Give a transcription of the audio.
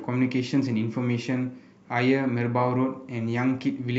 Communications and Information Ayer Merbau Road and Yan Kit Village